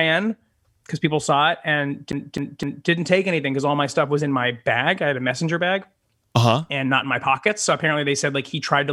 ran because people saw it and didn't take anything because all my stuff was in my bag. I had a messenger bag, uh-huh. and not in my pockets. So apparently they said like he tried to